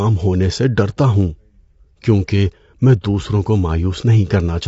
ہونے سے ڈرتا ہوں کیونکہ میں دوسروں کو مایوس نہیں کرنا